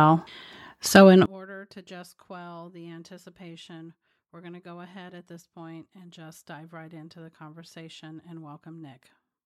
well. So, in order to just quell the anticipation, we're going to go ahead at this point and just dive right into the conversation and welcome Nic.